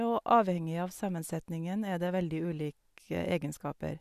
Og avhengig av sammensetningen er det veldig ulike egenskaper.